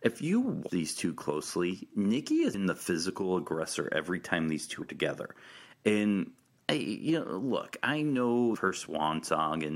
If you watch these two closely, Nikki has been the physical aggressor every time these two are together. And I, you know, look, I know her swan song and